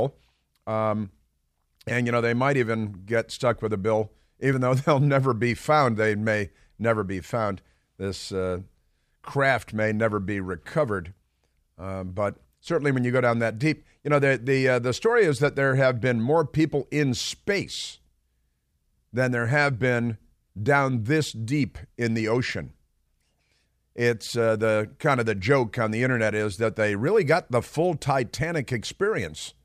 Um, and you know, they might even get stuck with a bill even though they'll never be found. They may never be found. This uh, craft may never be recovered. Um, but certainly when you go down that deep, you know, the, the, uh, the story is that there have been more people in space than there have been down this deep in the ocean. It's uh, the kind of the joke on the internet is that they really got the full Titanic experience,